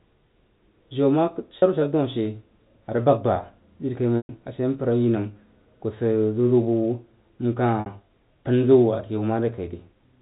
Jau ma shad wu shar daun ash arda bag ba jirika məg ku sid ziu ziu bəswu n kah pən zəg wu a yan mare kai.